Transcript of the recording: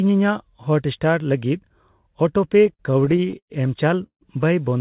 ᱤᱧ ᱤᱧᱟᱹᱝ ᱦᱚᱴᱥᱴᱟᱨ ᱞᱟᱹᱜᱤᱫ ᱚᱴᱳᱯᱮ ᱠᱟᱹᱣᱰᱤ ᱮᱢᱪᱟᱞ ᱵᱟᱭ ᱵᱚᱱᱫᱚ